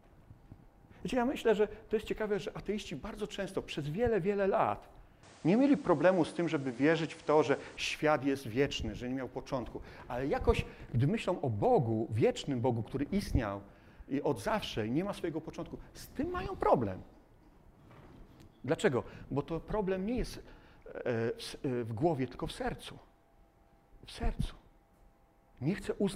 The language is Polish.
Wiecie, ja myślę, że to jest ciekawe, że ateiści bardzo często przez wiele, wiele lat nie mieli problemu z tym, żeby wierzyć w to, że świat jest wieczny, że nie miał początku, ale jakoś, gdy myślą o Bogu, wiecznym Bogu, który istniał i od zawsze i nie ma swojego początku, z tym mają problem. Dlaczego? Bo to problem nie jest e, e, w głowie, tylko w sercu. W sercu. Nie chcę uznać